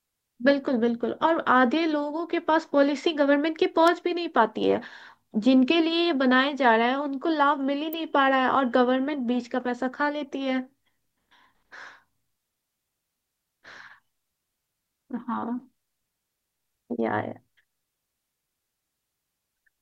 बिल्कुल बिल्कुल और आधे लोगों के पास पॉलिसी गवर्नमेंट की पहुंच भी नहीं पाती है जिनके लिए ये बनाया जा रहा है उनको लाभ मिल ही नहीं पा रहा है और गवर्नमेंट बीच का पैसा खा लेती है हाँ यार